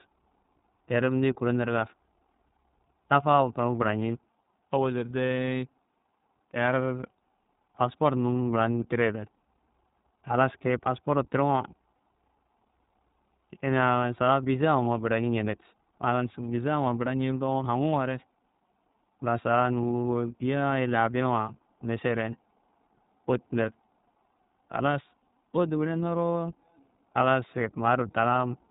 yerum nii kuiri nteriga tafu turon buranjiŋi ôllu de kiya ru passport num bura num tirere halas kôi passport tiriŋoo ini ai kôi saga bizaa huma burayintu ncentoo haŋuŋoore halas saga bîya ǒbiyaŋa ntissere ôtu nterig halas marat taara.